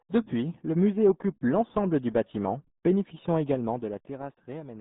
Depuis, le musée occupe l'ensemble du bâtiment, bénéficiant également de la terrasse réaménagée.